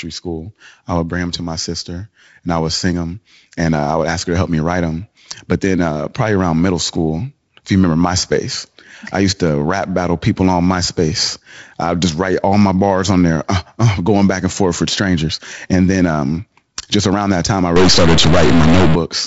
school. I would bring them to my sister and I would sing them and uh, I would ask her to help me write them. But then, uh, probably around middle school, if you remember MySpace. I used to rap battle people on MySpace. I would just write all my bars on there, uh, uh, going back and forth with strangers. And then, um, just around that time, I really started to write in my notebooks.